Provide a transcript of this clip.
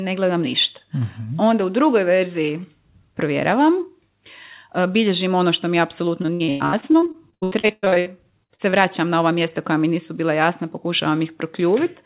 ne gledam ništa. Mhm. Onda u drugoj verziji provjeravam, e, bilježim ono što mi apsolutno nije jasno. U trećoj se vraćam na ova mjesta koja mi nisu bila jasna, pokušavam ih prokljuviti